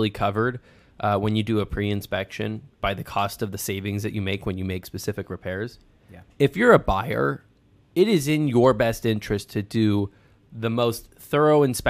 covered uh, when you do a pre-inspection by the cost of the savings that you make when you make specific repairs. Yeah. If you're a buyer, it is in your best interest to do the most thorough